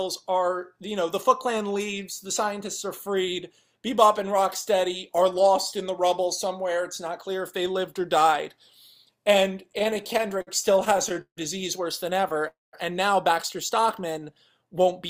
are, you know, the Foot Clan leaves, the scientists are freed, Bebop and Rocksteady are lost in the rubble somewhere. It's not clear if they lived or died. And Anna Kendrick still has her disease worse than ever. And now Baxter Stockman won't be